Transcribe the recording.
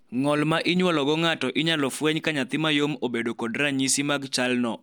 ng'ol ma inyuolo go ng'ato inyalo fweny ka nyathi mayom obedo kod ranyisi mag chal no